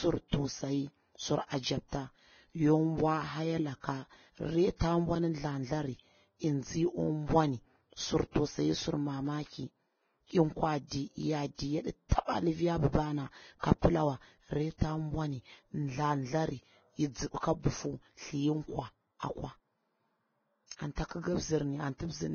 tausayi, sur ajapta, ya kwa bwa naya laka, reta bwani thathari, inzi akwa bwani, sur tausayi sur mamaki, i kwaɗi iyaɗi, yaɗi taba lifiya babana ko pila wa raita bwani thathari i zibi ka buhu, thliya kwa akwa anta kika mzirni anti mzirni